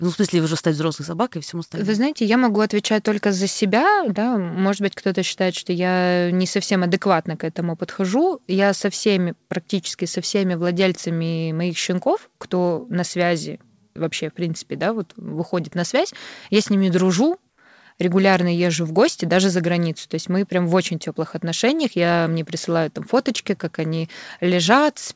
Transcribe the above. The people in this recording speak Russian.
Ну, в смысле, уже стать взрослой собакой и всему остальному. Вы знаете, я могу отвечать только за себя, да, может быть, кто-то считает, что я не совсем адекватно к этому подхожу. Я со всеми, практически со всеми владельцами моих щенков, кто на связи, вообще, в принципе, да, вот выходит на связь, я с ними дружу, регулярно езжу в гости, даже за границу. То есть мы прям в очень теплых отношениях. Я мне присылают там фоточки, как они лежат,